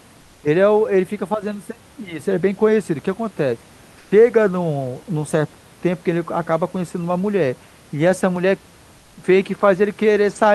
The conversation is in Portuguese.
Ele, é o, ele fica fazendo se- isso, ele é bem conhecido. O que acontece? Chega num, num certo tempo que ele acaba conhecendo uma mulher. E essa mulher vê que faz ele querer sair